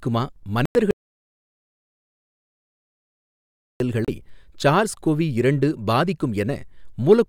மனிதர்களைத் செல்களை SARS CoV இரண்டு பாதிக்கும் என மூலக்கூறு